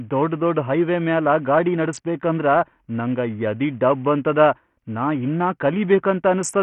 ದೊಡ್ ದೊಡ್ ಹೈವೇ ಮ್ಯಾಲ ಗಾಡಿ ನಡಸ್ಬೇಕಂದ್ರ ನಂಗ ಯದಿ ಡಬ್ ಅಂತದ, ನಾ ಇನ್ನಾ ಕಲಿಬೇಕಂತ ಅನಸ್ತದ.